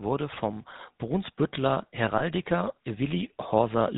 wurde vom Brunsbütteler Heraldiker Willy „Horsa“